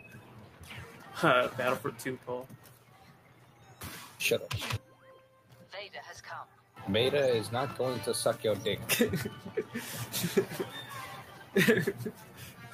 Uh, Battlefront 2, Paul. Shut up. Vader has come. Vader is not going to suck your dick. we